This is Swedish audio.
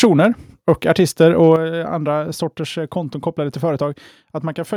personer och artister och eh, andra sorters eh, konton kopplade till företag, att man kan